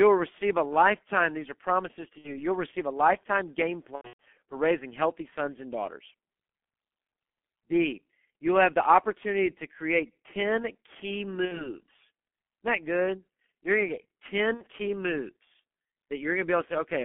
You'll receive a lifetime, these are promises to You'll receive a lifetime game plan for raising healthy sons and daughters. D, you will have the opportunity to create 10 key moves. Isn't that good? You're going to get 10 key moves that you're going to be able to say, okay,